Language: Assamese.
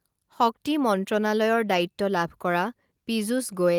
শক্তি মন্ত্ৰণালয়লৰ দ্বায়িত্ব লাভ কৰা পীযুস